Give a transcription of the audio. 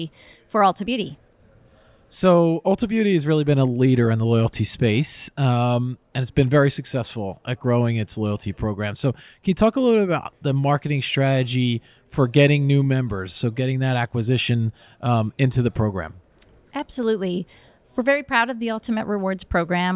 for Ulta Beauty. So Ulta Beauty has really been a leader in the loyalty space, um, and it's been very successful at growing its loyalty program. So can you talk a little bit about the marketing strategy? for getting new members. So getting that acquisition um, into the program. Absolutely. We're very proud of the Ultimate Rewards program.